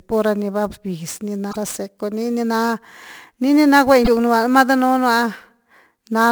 pur rani va biz ni nara seco nii nina, nii ni na guen gigiugnu, numa danuunu ah nanu